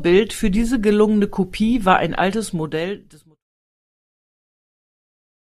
für diese gelungene Kopie war ein altes Modell des Motorradherstellers Indian.